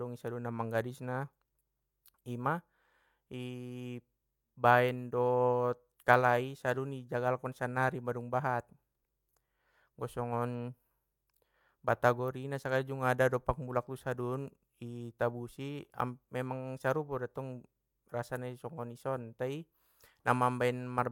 adong i sadun na manggadisna, ima! i baen do kalai i sadun i jagalkon sannari mandung bahat. Anggo songon, batagor i nasakali junggada dompak mulak tu sadun i tabusi am- memang sarupo dot tong rasa nai songon i son tai na mambaen